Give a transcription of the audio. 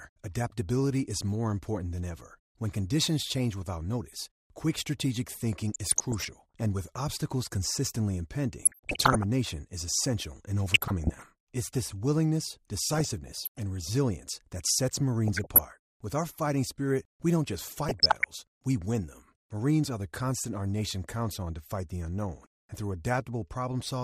adaptability is more important than ever. When conditions change without notice, quick strategic thinking is crucial. And with obstacles consistently impending, Determination is essential in overcoming them. It's this willingness, decisiveness, and resilience that sets Marines apart. With our fighting spirit, we don't just fight battles, we win them. Marines are the constant our nation counts on to fight the unknown. And through adaptable problem solving,